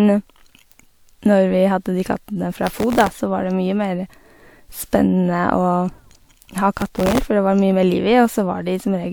når vi hadde de kattene fra FOD da, så var det mye mer spennende å ha kattunger, for de var det mye mer liv i og så var de som regel